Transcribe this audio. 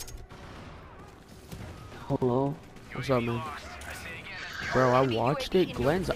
Hello? What's up, man? Bro, I watched it. Glenn's